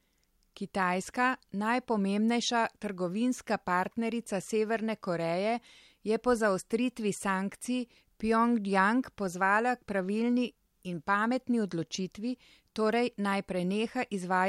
Kitajska, najpomembnejša trgovinska partnerica Severne Koreje, je po zaostritvi sankcij Pjongjang pozvala k pravilni in pametni odločitvi, torej naj preneha